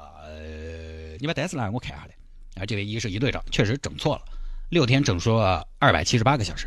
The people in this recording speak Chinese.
啊，呃，你把单子拿来，我看下来。啊，这位医生一队长，确实整错了，六天整说二百七十八个小时。